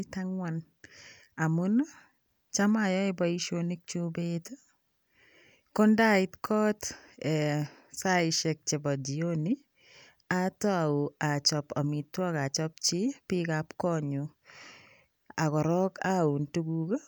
angwan amun cham ayae boisionikyuk bet, ko ndait kot ee saisiek chebo jioni atau achob amitwogik achopchi biikab konyu ak korok aun tuguk,